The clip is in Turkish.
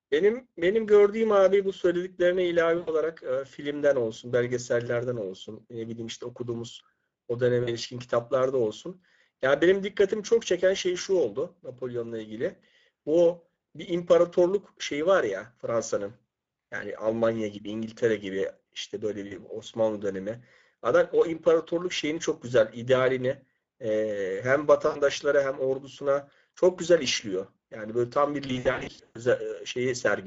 Benim benim gördüğüm abi bu söylediklerine ilave olarak e, filmden olsun, belgesellerden olsun, ne bileyim işte okuduğumuz o döneme ilişkin kitaplarda olsun. Ya benim dikkatimi çok çeken şey şu oldu Napolyon'la ilgili. Bu bir imparatorluk şeyi var ya Fransa'nın. Yani Almanya gibi, İngiltere gibi işte böyle bir Osmanlı dönemi. Adam o imparatorluk şeyini çok güzel, idealini e, hem vatandaşlara hem ordusuna çok güzel işliyor. Yani böyle tam bir liderlik öze- şeyi sergiliyor.